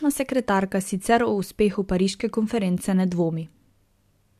sekretarka sicer o uspehu pariške konference ne dvomi.